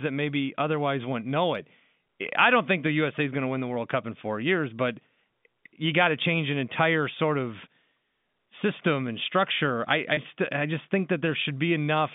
that maybe otherwise wouldn't know it. I don't think the USA is going to win the World Cup in four years, but you got to change an entire sort of system and structure. I I, st- I just think that there should be enough